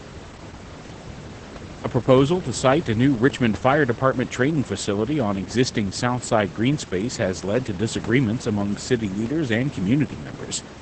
A proposal to site a new Richmond Fire Department training facility on existing Southside green space has led to disagreements among city leaders and community members.